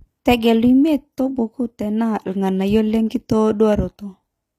tegelu imiet torbuku tenaa irr`nganayio le nkitoduaroto